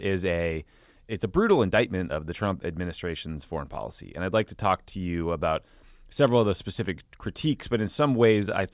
is a it's a brutal indictment of the Trump administration's foreign policy. And I'd like to talk to you about several of the specific critiques. But in some ways, I